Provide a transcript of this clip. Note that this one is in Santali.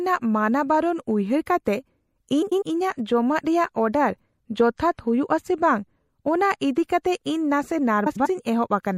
ᱠᱚᱨᱮᱱᱟᱜ ᱢᱟᱱᱟ ᱵᱟᱨᱚᱱ ᱩᱭᱦᱟᱹᱨ ᱠᱟᱛᱮ, ᱤᱧ ᱤᱧᱟᱹᱜ ᱡᱚᱢᱟᱜ ᱨᱮᱭᱟᱜ ᱚᱰᱟᱨ ᱡᱚᱛᱷᱟᱛ ᱦᱩᱭᱩᱜᱼᱟ ᱥᱮ ᱵᱟᱝ ᱚᱱᱟ ᱤᱫᱤ ᱠᱟᱛᱮ ᱤᱧ ᱱᱟᱥᱮ ᱱᱟᱨᱵᱷᱟᱥᱤᱧ ᱮᱦᱚᱵ ᱟᱠᱟᱱᱟ